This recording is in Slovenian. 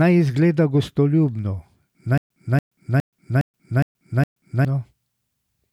Naj izgleda gostoljubno,